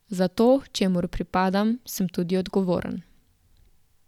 Za to, čemur pripadam, sem tudi odgovoren.